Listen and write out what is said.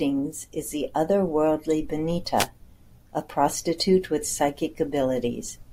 is the otherworldly Benita, a prostitute with psychic abilities.